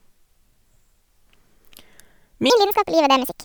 Min lidenskap i livet, det er musikk.